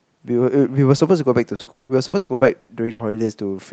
we were we we were suppose to go back to school we were suppose to go back during the holidays to